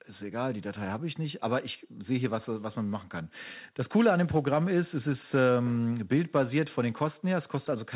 Ist egal, die Datei habe ich nicht, aber ich sehe hier, was, was man machen kann. Das Coole an dem Programm ist, es ist ähm, bildbasiert von den Kosten her. Es kostet also